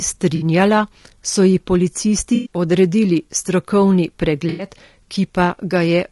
strinjala, so ji policisti odredili strokovni pregled, ki pa ga je